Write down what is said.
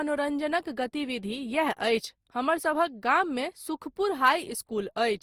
मनोरञ्जनक गतिविधि यैह अछि, हमरसभक गाममे सुखपुर हाई इस्कूल अछि।